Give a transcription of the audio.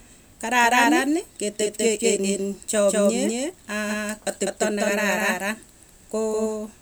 kararanii ketepchei en chamyee ak atepto nekararan ko